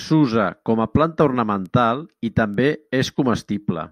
s'usa com a planta ornamental, i també és comestible.